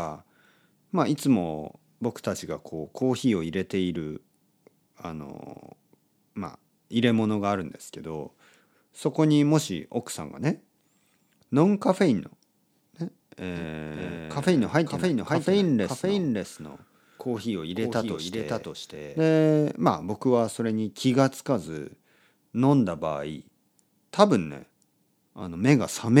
が、まあ、いつも僕たちがこうコーヒーを入れているあの、まあ、入れ物があるんですけどそこにもし奥さんがねノンカフェインのえー、カフェインの入ってないカフェインレスのコーヒーを入れたとしてでまあ僕はそれに気が付かず飲んだ場合多分ねあの目が覚め